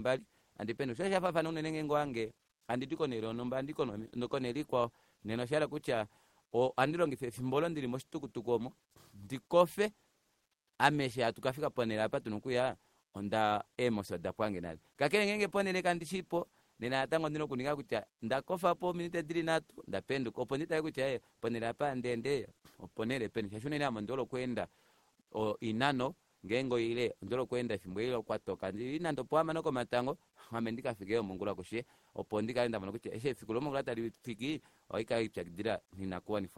mali shoo osho oshafaafana unene ngenge owahange handidi konele yonumba handii konele ikwao nena oshayela kutya ohandilongifa efimbo oolo ndili moshitukutuku omo ndikofe ame eshi handi kafika ponele oopo tuna okuya ondaa eemofi odapwange nale kakele nena ponele oopo nghishiipo nena natango ondina okuninga kutya ndakofapo ominute dili nhatu ndapenduka opo nditale kutya ee ponele opo handiende opo nele peni shaashi unene ame ondihole okweenda oinano ngenge oile ondihole okweenda efimbo elilokwatoka handii nande opo hamano komatango ame ndikafike yoo mongula kushe opo ndika mone kutya eshi efiku lomongula talifiki ohandi kelipyakidila noinakuwanifwa